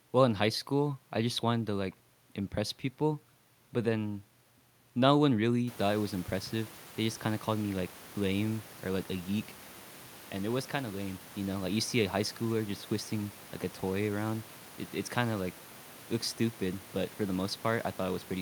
Well, in high school, I just wanted to like impress people, but then no one really thought it was impressive. They just kind of called me like lame or like a geek. And it was kind of lame, you know, like you see a high schooler just twisting like a toy around. It, it's kind of like looks stupid, but for the most part, I thought it was pretty